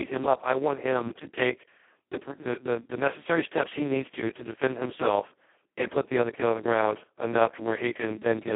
him up, I want him to take the, the the the necessary steps he needs to to defend himself and put the other kid on the ground enough to where he can then get